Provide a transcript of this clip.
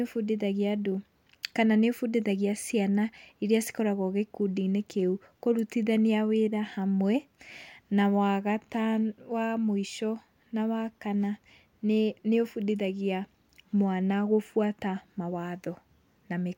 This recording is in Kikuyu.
nĩũbundithagia andũ kana nĩũbundithagia ciana iria cikoragwo gĩkundi-inĩ kĩu kũrutithania wĩra hamwe. Na wagatano wa mũico na wa kana nĩũbundithagia mwana gũbuata mawatho na